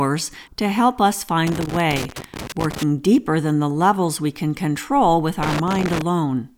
to help us find the way, working deeper than the levels we can control with our mind alone.